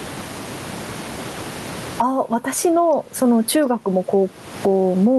あ、私の、その中学も高校